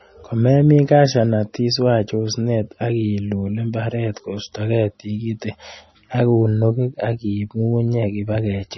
Komemin cahew nut, iswach osnet ak ilul imbar kostogei tigikit ak unugik ak iib ng'ung'unkek iba kechikil